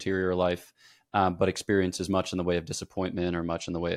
interior life, um, but experiences much in the way of disappointment or much in the way